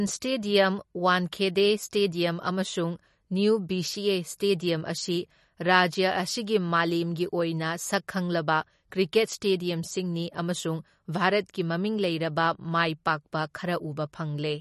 Stadium, Wankhede stadium, ꯑꯃꯁꯨꯡ new VCA stadium ꯑꯁꯤ ꯔꯥꯖ꯭ꯌ ꯑꯁꯤꯒꯤ ꯃꯥꯂꯦꯝꯒꯤ ꯑꯣꯏꯅ ꯁꯛꯈꯪꯂꯕ ꯀ꯭ꯔꯤꯀꯦꯠ ꯁ꯭ꯇꯦꯗꯤꯌꯝꯁꯤꯡꯅꯤ ꯑꯃꯁꯨꯡ ꯚꯥꯔꯠꯀꯤ ꯃꯃꯤꯡ ꯂꯩꯔꯕ ꯃꯥꯏꯄꯥꯛꯄ ꯈꯔ ꯎꯕ ꯐꯪꯂꯦ꯫